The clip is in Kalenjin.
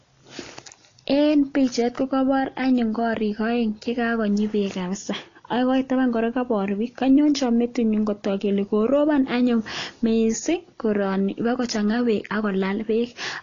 En pichait kokoboor anyone korik oeng chekakonyii beek kabisa. Tabaan kora ko koboor biik. Konyonyon metinyun, kotoku kole koroobon anyone missing koroni ibakochanga beek,